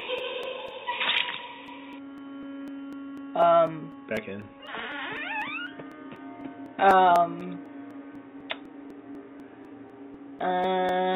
Um. Back in. Um. Um,